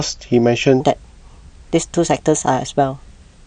he mentioned that these two sectors are as well